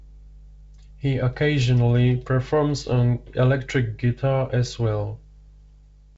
He occasionally performs on electric guitar as well.